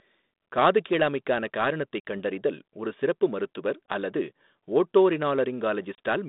காது கேளாமைக்கான காரணத்தைக் கண்டறிதல் ஒரு சிறப்பு மருத்துவர் அல்லது ஓட்டோரினோலரிஞ்ஜாலஜிஸ்ட்டால்